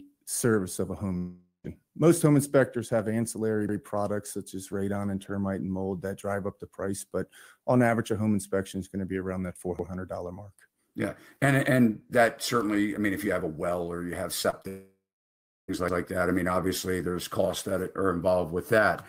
service of a home Most home inspectors have ancillary products such as radon and termite and mold that drive up the price, but on average a home inspection is going to be around that $400 mark. Yeah. And and that certainly I mean if you have a well or you have septic things like that, I mean obviously there's costs that are involved with that.